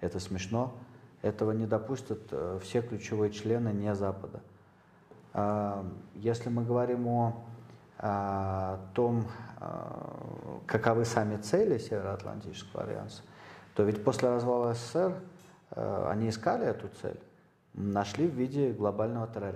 это смешно, этого не допустят э, все ключевые члены не Запада. А, если мы говорим о а, том, а, каковы сами цели Североатлантического альянса, то ведь после развала СССР э, они искали эту цель, нашли в виде глобального терроризма.